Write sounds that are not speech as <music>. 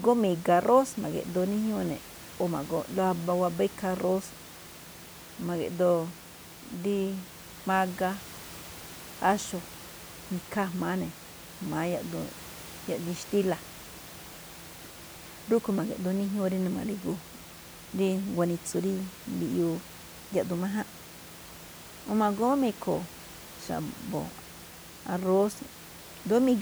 mi̱ga̱ arrós ma̱ge̱ꞌdoo níjñúu ne̱, ma̱goo waba, waba gíkhaa arrós, <noise> ma̱ge̱ꞌdoo rí mágá, áxo̱, mi̱khaa jma̱á ne̱, jma̱á yaꞌduun, yaꞌdiin xtíla̱. Rúꞌkhue̱n ma̱ge̱ꞌdoo nijñúu rí inu ma̱ri̱gu, rí guanitsu rí mbiꞌyuu yaꞌduun máján, ma̱goo máꞌ mi̱kho̱ xa̱bo̱ arrós i̱ndo̱ó mi̱ga̱